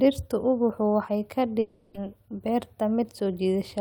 Dhirtu ubaxu waxay ka beerta mid soo jiidasho